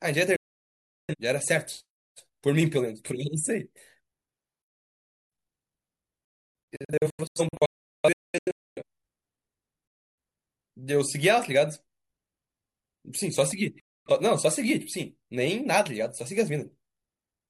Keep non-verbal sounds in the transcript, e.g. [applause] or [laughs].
ah, a gente ia terminar, Já era certo. Por mim, pelo menos. [laughs] Por mim, não sei. E daí eu fui lá pra São Paulo com esses três mina, meu. Daí Eu segui ela, tá ligado? Tipo Sim, só segui. Só, não, só segui, tipo assim. Nem nada, tá ligado? Só segui as minas.